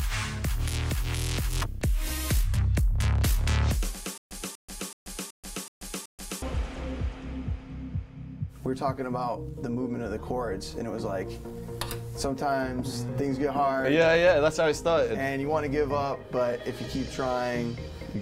we were talking about the movement of the chords, and it was like sometimes things get hard. Yeah, yeah, that's how it started. And you want to give up, but if you keep trying, you